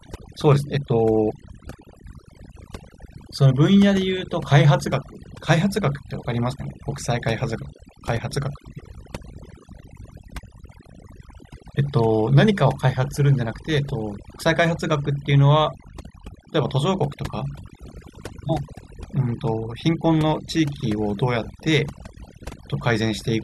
そうです。えっと、その分野で言うと、開発学。開発学ってわかりますかね国際開発学。開発学って。えっと、何かを開発するんじゃなくて、えっと、国際開発学っていうのは、例えば途上国とかの、うんと、貧困の地域をどうやって、えっと、改善してい